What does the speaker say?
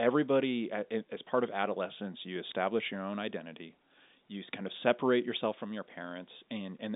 everybody, as part of adolescence, you establish your own identity, you kind of separate yourself from your parents, and and